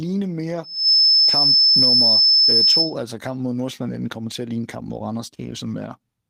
mere kamp nummer øh, to, altså kamp mod Nordsjælland, den kommer til at ligne kamp mod Randers, det er sådan, er,